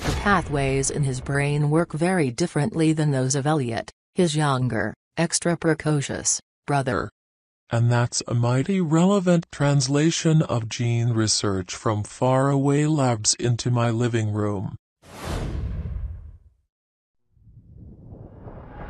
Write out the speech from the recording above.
the pathways in his brain work very differently than those of Elliot, his younger, extra precocious, brother. And that's a mighty relevant translation of gene research from faraway labs into my living room.